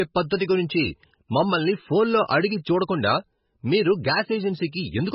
పద్ధతి గురించి మమ్మల్ని ఫోన్లో అడగి చూడకుండా మీరు గ్యాస్ ఏజెన్సీకి